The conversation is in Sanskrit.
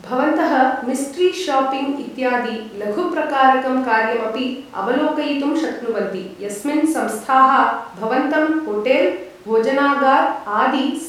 भवन्तः मिस्ट्री शॉपिङ्ग् इत्यादि लघुप्रकारकं कार्यमपि अवलोकयितुं शक्नुवन्ति, यस्मिन् संस्थाः भवन्तं होटेल् भोजनागार आदि